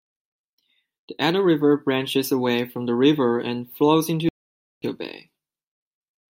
The Edo River branches away from the river and flows into Tokyo Bay.